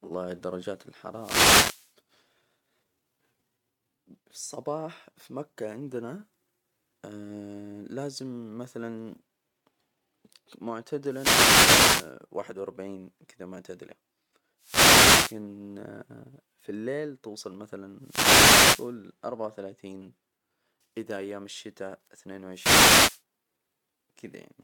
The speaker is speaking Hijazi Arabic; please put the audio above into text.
والله درجات الحرارة، فى الصباح في مكة عندنا. لازم مثلا معتدلة نجول واحد واربعين كده معتدلة، لكن في الليل توصل مثلا جول اربعة وثلاثين إذا أيام الشتاء اثنين وعشرين، كده يعني.